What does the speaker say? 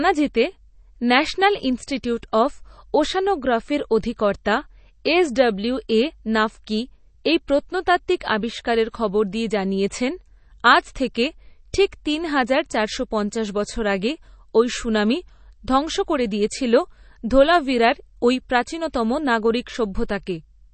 পানাজিতে ‘national institute of ওশ্যানোগ্রাফি’র অধিকর্তা S W A Naqvi এই প্রত্নতাত্ত্বিক আবিষ্কারের খবর দিয়ে জানিয়েছেন, ‘‘আজ থেকে ঠিক তিন হাজার চারশো পঞ্চাশ বছর আগে ওই সুনামি ধ্বংস করে দিয়েছিল ধোলাভিরার ওই প্রাচীনতম নাগরিক সভ্যতাকে